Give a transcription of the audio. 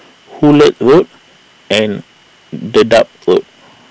Hullet Road and Dedap Road